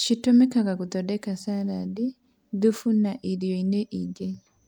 Citũmĩkaga gũthondeka saradi ,thubu ,na irioinĩ ingĩ .